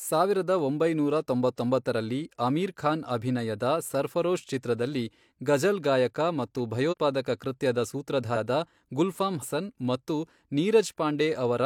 ಸಾವಿರದ ಒಂಬೈನೂರ ತೊಂಬತ್ತೊಂಬತ್ತರಲ್ಲಿ, ಅಮೀರ್ ಖಾನ್ ಅಭಿನಯದ ಸರ್ಫರೋಶ್ ಚಿತ್ರದಲ್ಲಿ ಗಝಲ್ ಗಾಯಕ ಮತ್ತು ಭಯೋತ್ಪಾದಕ ಕೃತ್ಯದ ಸೂತ್ರಧಾರಿಯಾದ ಗುಲ್ಫಾಮ್ ಹಸನ್ ಮತ್ತು ನೀರಜ್ ಪಾಂಡೆ ಅವರ